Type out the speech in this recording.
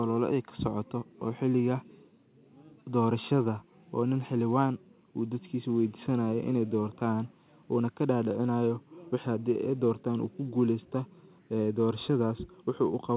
olola ay kasocotoh oo xeelika doorashada nin xeelawan oo degankisa weedisanayoh ini doortaan wuuna kadadicinayo waxe handay Aya doortan oo ku guuleystah doorashadas waxi u